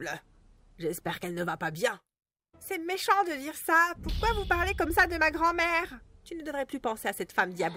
J'espère qu'elle ne va pas bien. C'est méchant de dire ça. Pourquoi vous parlez comme ça de ma grand-mère Tu ne devrais plus penser à cette femme